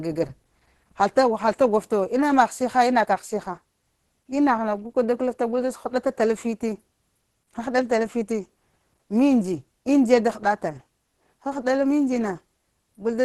gagər-gagər, hal tog hal ta gwafta wo ina magh siha ina kagh siha, ina kagh na gu ka da kəlafta guka da həɗata tal fiti hahəɗal tala fiti mindzi ŋdziye da həɗa tal, hahəɗal məŋ dzi na gul da